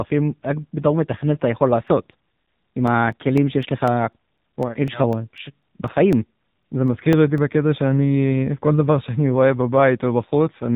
מטורפים רק בתור מתכנת אתה יכול לעשות. עם הכלים שיש לך, הכלים שלך בחיים. זה מזכיר אותי בקטע שאני, כל דבר שאני רואה בבית או בחוץ,